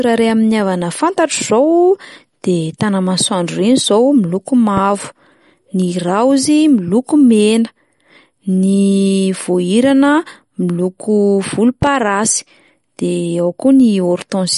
tsirairay amin'ny avana fantatro izao de: tanamasoandro ireny izao miloko mavo, ny raozy miloko mena, ny voahirana moloko volomparasy, de ao koa ny hortensia